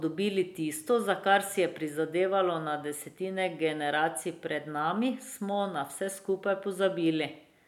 dobili tisto, za kar si je prizadevalo na desetine generacij pred nami, smo na vse skupaj pozabili.